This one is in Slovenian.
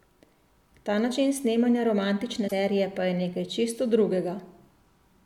Ta način snemanja romantične serije pa je nekaj čisto drugega.